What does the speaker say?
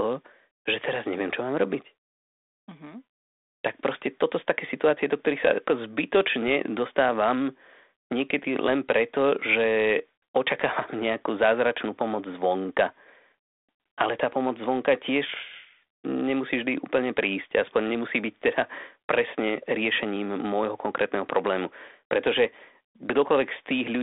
toho, že teraz neviem, čo mám robiť. Mm-hmm. Tak proste toto sú také situácie, do ktorých sa ako zbytočne dostávam niekedy len preto, že očakávam nejakú zázračnú pomoc zvonka. Ale tá pomoc zvonka tiež nemusí vždy úplne prísť, aspoň nemusí byť teda presne riešením môjho konkrétneho problému. Pretože kdokoľvek z tých